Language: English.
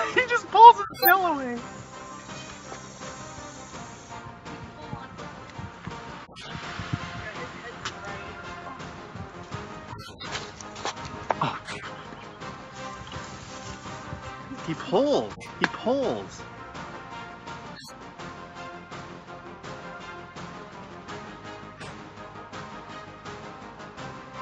he just pulls his tail away. He pulls. He pulls.